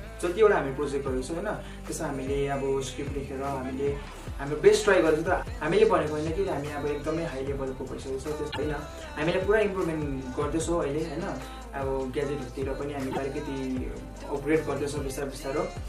जतिवटा हामी प्रोजेक्ट गरेको छ होइन त्यसमा हामीले अब स्क्रिप्ट लेखेर हामीले हाम्रो बेस्ट ट्राई गरेको तर हामीले भनेको होइन कि हामी अब एकदमै हाई लेभलको भइसकेको छ त्यस्तो होइन हामीले पुरा इम्प्रुभमेन्ट गर्दैछौँ अहिले होइन अब ग्याजेटहरूतिर पनि हामीले अलिकति अपग्रेड गर्दैछौँ बिस्तारो बिस्तारो